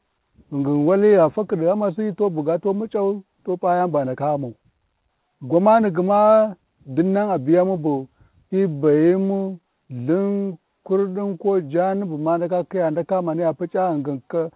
ghingin wali gha falkhid’i ghamasi tu bugu tu muc’au, tu p’a yananda U’mmau gwamani gma dinnan ai biyamu hi bayimu lthin kurɗin ko jani bu ma ndaka lehiya ndaka maniya puc'a ghingin kar